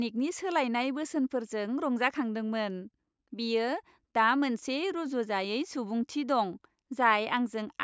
सोलायनाय बोसोनफोरजों रंजाखांदोंमोन। बेयो दा मोनसे रुजुजायै सुबुंथि दं, जाय आंजों